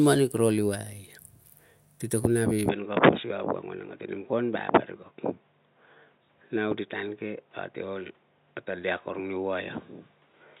manmanik ro luai, ti to kun aiveven kapa using a wang nang kate igenen kon vap arigek. Nau ti tan ke ate ol, ate de akorong ni waia.